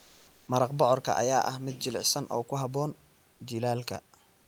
Maraq bocorka ayaa ah mid jilicsan oo ku habboon jiilaalka.